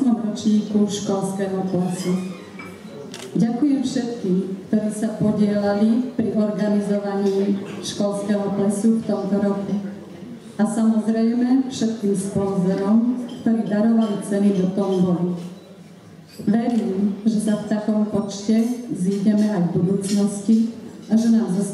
ročníku školského plesu. Ďakujem všetkým, ktorí sa podielali pri organizovaní školského plesu v tomto roku. A samozrejme všetkým sponzorom, ktorí darovali ceny do tomboly. Verím, že sa v takom počte zídeme aj v budúcnosti a že nám